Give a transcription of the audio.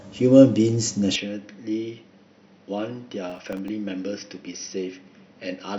human beings naturally want their family members to be safe and other